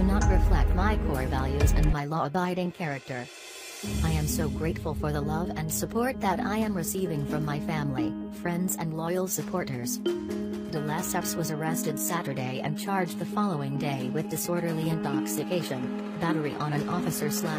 not reflect my core values and my law-abiding character. I am so grateful for the love and support that I am receiving from my family, friends and loyal supporters. De Lesseps was arrested Saturday and charged the following day with disorderly intoxication, battery on an